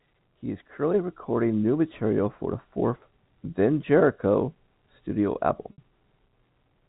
He is currently recording new material for the fourth Then Jerico studio album.